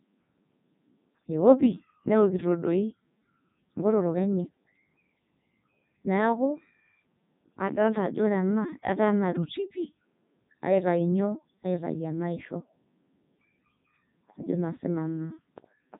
ewo pii newokito doi nkotorok enye neeku adolta ajo wore ena etaa enaruti pii aita nyoo aitai ena aisho ajo naa sinanu naa.